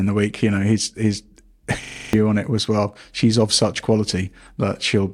in the week you know he's he's view on it was, well, she's of such quality that she'll